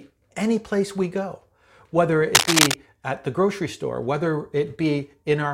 any place we go, whether it be at the grocery store, whether it be in our